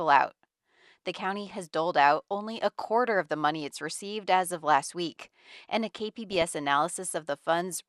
out. The county has doled out only a quarter of the money it's received as of last week, and a KPBS analysis of the funds